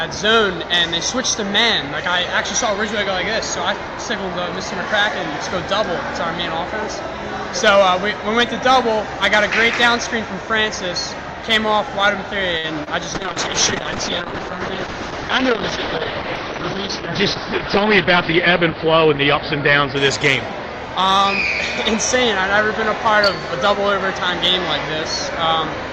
that zone, and they switched to man. Like I actually saw originally go like this, so I signaled uh, Mr. McCracken to go double. It's our main offense. So uh, we, we went to double. I got a great down screen from Francis came off wide open three, and I just knew I was going to shoot. I didn't see anyone in front of me. I knew it was like release. Just tell me about the ebb and flow and the ups and downs of this game. Um, insane. I've never been a part of a double overtime game like this. Um,